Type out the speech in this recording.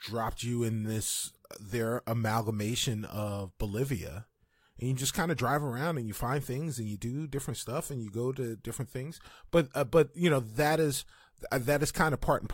dropped you in this their amalgamation of Bolivia and you just kind of drive around and you find things and you do different stuff and you go to different things but uh, but you know that is uh, that is kind of part and